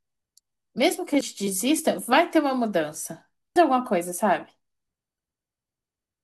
Mesmo que a gente desista, vai ter uma mudança. alguma coisa, sabe?